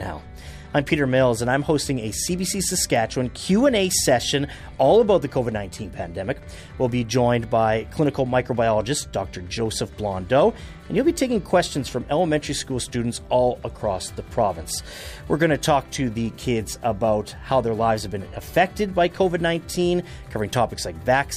now? I'm Peter Mills, and I'm hosting a CBC Saskatchewan Q&A session all about the COVID-19 pandemic. We'll be joined by clinical microbiologist Dr. Joseph Blondeau, and you'll be taking questions from elementary school students all across the province. We're going to talk to the kids about how their lives have been affected by COVID-19, covering topics like